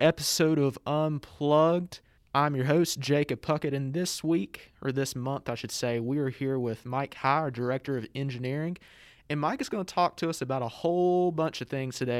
episode of Unplugged. I'm your host, Jacob Puckett, and this week, or this month, I should say, we are here with Mike High, our Director of Engineering. And Mike is going to talk to us about a whole bunch of things today.